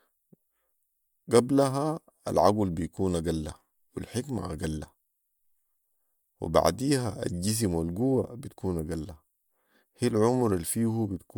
.قبلها العقل بيكون اقل والحكمه اقل وبعديها الجسم والقوه بتكون اقل هي العمر الفيه بتكون